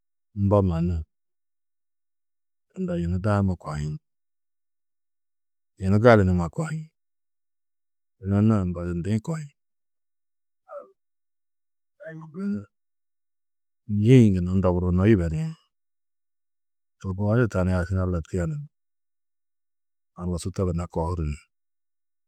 mbo mannu unda yunu daama kohiĩ, yunu gali numa kohiĩ. Yunu anna-ã ambadundĩ kohiĩ. njîĩ gunna ndoburunnó yibeniĩ. To koo di tani hi aši-ĩ Alla tiyenu ni, horgusu to gunna kohuru ni,